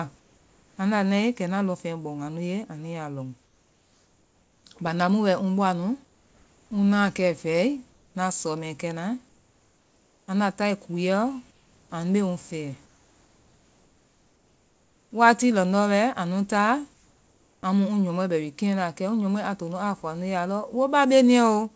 Aŋnda nae mɛ lɔŋfen bɔŋ anu ye, anu ya lɔŋ. Bandaa mu wɛ ŋbɔa nu, ŋna kɛ Vɛ́i, na sɔmɛ kɛ na, aŋnda tai kooɛɔ, anu be ŋ fɛ. Wati lɔŋdɔ wɛ, anu ta, amu ŋ ŋyɔmɔɛŋń be we keŋ la. Kɛ ŋ ŋyɔmɔɛŋń a to nu a fɔ anu ye, a lɔ wo ba be niɛ o.